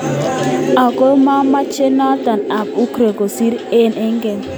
Ako mamoche noto ab Ukrain kosir aenge en aenge.